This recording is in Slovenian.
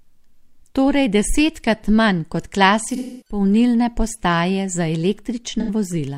Torej desetkrat manj kot klasične polnilne postaje za električna vozila.